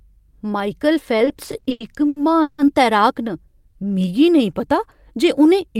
Michael Phelps इक म्हान तैराक न। मिगी नेईं पता जे उ'नें